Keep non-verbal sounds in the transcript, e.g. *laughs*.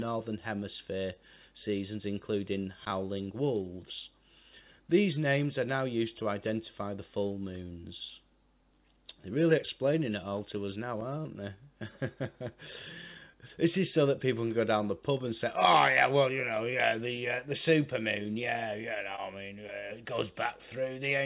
northern hemisphere seasons, including howling wolves. These names are now used to identify the full moons. They're really explaining it all to us now, aren't they? *laughs* This is so that people can go down the pub and say, "Oh yeah, well you know, yeah, the uh, the supermoon, yeah, yeah, no, I mean, uh, it goes back through the